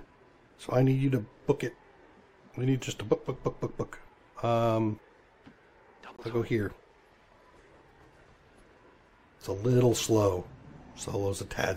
so I need you to book it. We need just a book, book, book, book, book. Um, I'll go here. It's a little slow. Solo's a tad